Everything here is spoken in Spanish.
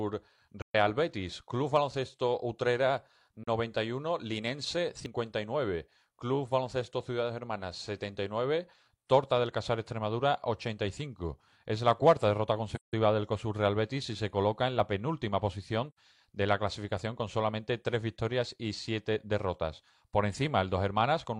Real Betis, Club Baloncesto Utrera 91, Linense 59, Club Baloncesto Ciudades Hermanas 79, Torta del Casar Extremadura 85. Es la cuarta derrota consecutiva del COSUR Real Betis y se coloca en la penúltima posición de la clasificación con solamente tres victorias y siete derrotas. Por encima, el Dos Hermanas, con